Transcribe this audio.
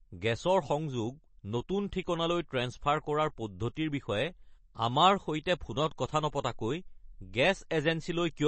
গেছৰ সংযোগ নতুন ঠিকনালৈ ট্ৰেন্সফাৰ কৰাৰ পদ্ধতিৰ বিষয়ে আমাৰ সৈতে ফোনত নপতাকৈ গেছ এজেন্সীলৈ